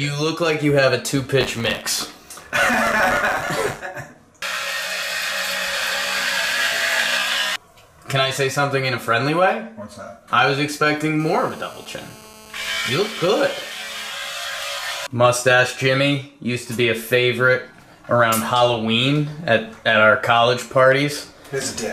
You look like you have a two pitch mix. Can I say something in a friendly way? What's that? I was expecting more of a double chin. You look good. Mustache Jimmy used to be a favorite around Halloween at, at our college parties. his dick.